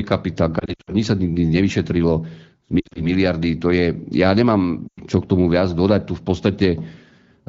kapitál, kadečo, nič sa nikdy nevyšetrilo, zmizli miliardy, to je, ja nemám čo k tomu viac dodať, tu v podstate e,